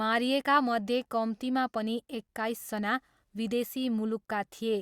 मारिएकामध्ये कम्तीमा पनि एक्काइसजना विदेशी मुलुकका थिए।